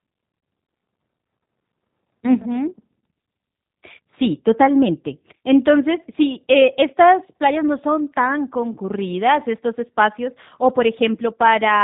Ujú. Sí, totalmente. Entonces, sí, eh, estas playas no son tan concurridas, estos espacios, o por ejemplo para,